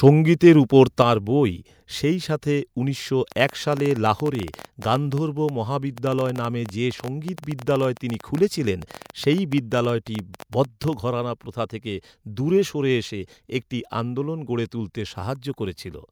সঙ্গীতের উপর তাঁর বই, সেইসাথে উনিশশো এক সালে লাহোরে গান্ধর্ব মহাবিদ্যালয় নামে যে সঙ্গীত বিদ্যালয় তিনি খুলেছিলেন, সেই বিদ্যালয়টি বদ্ধ ঘরানা প্রথা থেকে দূরে সরে এসে একটি আন্দোলন গড়ে তুলতে সাহায্য করেছিল।